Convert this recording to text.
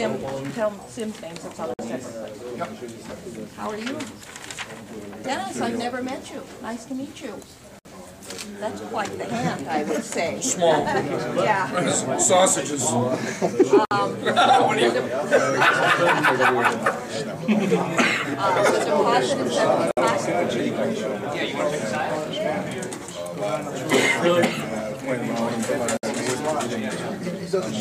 tell Sim things, that's all separate. Yep. How are you? Dennis, I've never met you. Nice to meet you. That's quite the hand, I would say. Small. Yeah. Sausages. Um, What do you- Uh, was it positive, was it positive? Really? These other